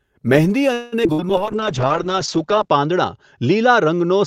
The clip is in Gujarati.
મહેંદી અને ગુલમહોરના ઝાડનાં સૂકાં પાંદડાં લીલા રંગનો